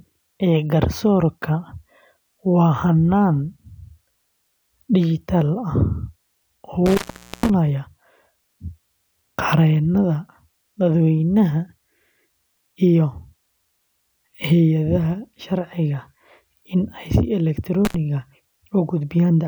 ee garsoorka waa hannaan dhijitaal ah oo oggolaanaya qareennada, dadweynaha, iyo hay’adaha sharciga in ay si elektaroonig ah u gudbiyaan